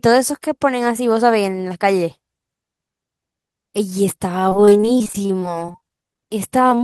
de esos que ponen así, vos sabéis, en las calles. Y estaba buenísimo. Estaba